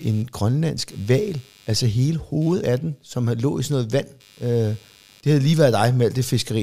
en grønlandsk val, altså hele hovedet af den, som havde lå i sådan noget vand. Øh, det havde lige været dig med alt det fiskeri